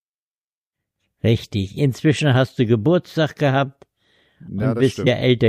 Richtig. Inzwischen hast du Geburtstag gehabt und ja, bist ja älter